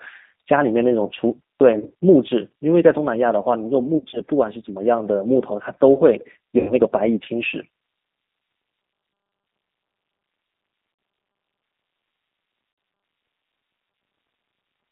家里面那种厨，对，木质，因为在东南亚的话，你这种木质不管是怎么样的木头，它都会有那个白蚁侵蚀，